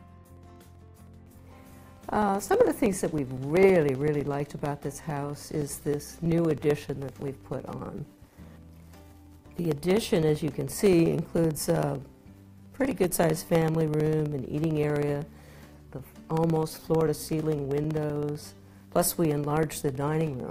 Uh, some of the things that we've really, really liked about this house is this new addition that we've put on. The addition, as you can see, includes a pretty good-sized family room, and eating area, the almost floor-to-ceiling windows, plus we enlarged the dining